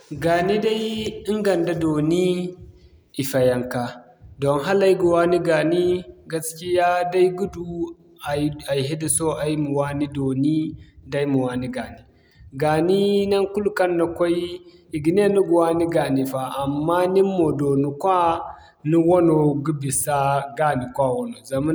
gaani, ɲga da dooni gaskiya i fayanka. Zama hala ay ga waani gaani, ay hiddeso ay ma waani dooni da ay ma waani gaani. Gaani, naŋkul kaŋ ni koy, i ga ne ni ga waani gaani fa amma nin mo doonu kwa ni wano ga bisa doonu kwa wano. Zama